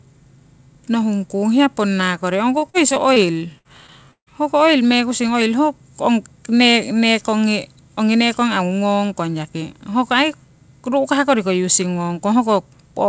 nohung kung hiya ponna kori ong ko koiso oil, hoko oil ko aii mekusing nekong ngi ong nekong angu ki ngongkong aii ru'kah koriko using ngong kong, hoko